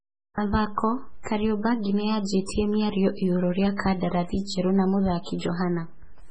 (Mathako) Kariobangi nĩyanjĩtie mĩario igũrũ rĩa kandarathi njerũ na mũthaki Johana.